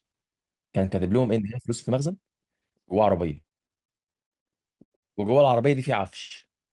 كان كاتب لهم إيه، ان هي فلوس في مخزن جوه عربيه وجوه العربيه دي في عفش